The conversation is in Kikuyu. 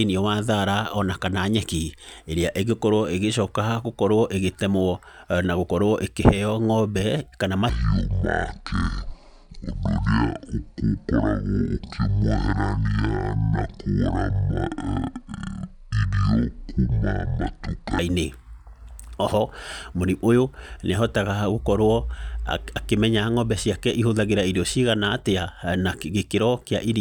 thĩiniĩ wa thaara ona kana nyeki, ĩrĩa ĩngĩkorwo ĩgĩcoka gũkorwo ĩgĩtemwo na gũkorwo ĩkĩheeo ng'ombe kana mahiũ make. Ũndũ ũrĩa ũkoragwo ũkĩmweherania na kũgũra irio kuuma matuka-inĩ. Oho, mũrĩmi ũyũ, nĩ ahotaga gũkorwo akĩmenya ng'ombe ciake ihũthagĩra irio cigana atĩa, na gĩkĩro kĩa